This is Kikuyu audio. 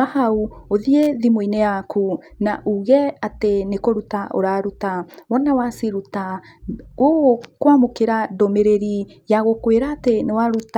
hau, ũthiĩ thimũ-inĩ yaku, na uge atĩ nĩ kũruta ũraruta. Wona waciruta, ũkwamũkĩra ndũmĩrĩri ya gũkwĩra nĩwaruta